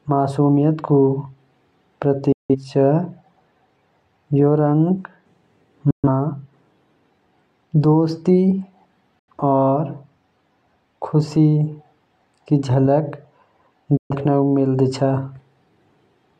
रचनात्मकता क प्रतीक च। फूल जइसे बोगनवेलिया क रंग सजीवता देखदा।